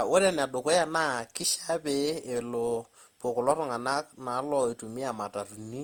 ore enedukuya na kisha pelo kulo tunganak oitumia imatatuni